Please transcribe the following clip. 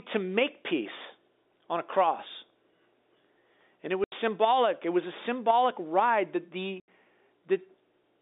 to make peace on a cross. And it was symbolic. It was a symbolic ride that the